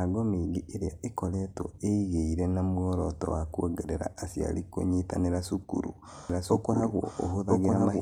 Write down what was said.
mĩingĩ ĩrĩa ĩkoragwo ĩigĩire na muoroto wa kwongerera aciari kũnyitanĩra cukuru, ũkoragwo ũhũthagĩra